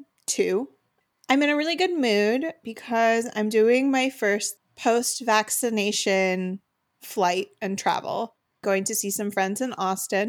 two. I'm in a really good mood because I'm doing my first post vaccination flight and travel, going to see some friends in Austin